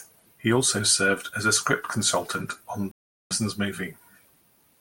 He also served as a script consultant on Simpsons Movie".